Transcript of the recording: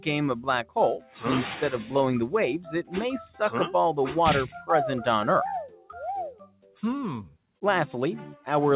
became a black hole, instead of blowing the waves, it may suck huh? up all the water present on Earth. Hmm. Lastly, our